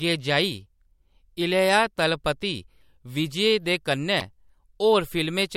जाई इलैया तलपति विजय दे कन्नै होर फिल्में च